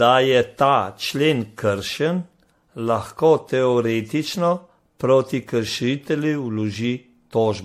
da je ta člen kršen, lahko teoretično proti kršitelju vloži tožbo.